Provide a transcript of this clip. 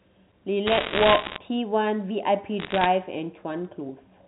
Lilac Walk T One V I P Drive and Chuan Close